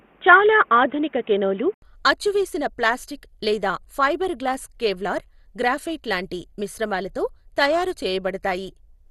చాలా ఆధునిక కేనోలు అచ్చూవేసిన ప్లాస్టిక్ లేదా ఫైబర్ గ్లాస్ కేవ్లార్, గ్రాఫైట్ లాంటి మిశ్రమాలతో తయారు చేయబడతాయి.